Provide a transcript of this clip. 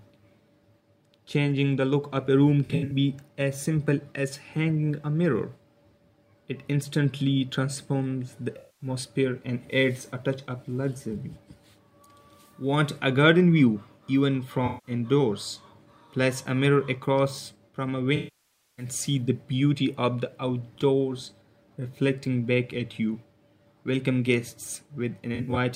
Changing the look of a room can be as simple as hanging a mirror. It instantly transforms the atmosphere and adds a touch of luxury want a garden view even from indoors. Place a mirror across from a window and see the beauty of the outdoors reflecting back at you. Welcome guests with an inviting